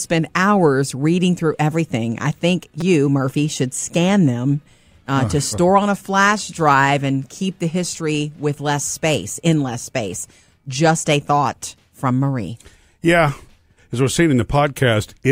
spend hours reading through everything. I think you, Murphy, should scan them uh, to store on a flash drive and keep the history with less space, in less space. Just a thought from Marie. Yeah. As I was saying in the podcast, it